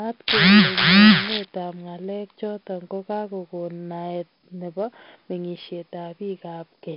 Mwaat kele nyorunet ab ngalek chotok kokakokon naet nebo mengishet ab bik ab keny.